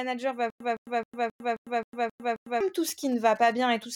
manager va comme tout ce qui ne va pas bien et tout ce